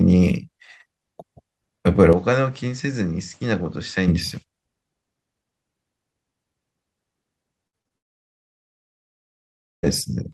に、やっぱりお金を気にせずに好きなことしたいんですよ。ですね。